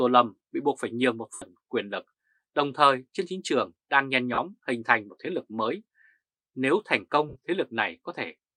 Tô Lâm bị buộc phải nhường một phần quyền lực, đồng thời trên chính trường đang nhen nhóm hình thành một thế lực mới. Nếu thành công, thế lực này có thể